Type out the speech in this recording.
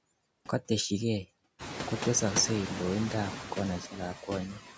Koteshikei, kotesoksei loindab konaisiekab konyek .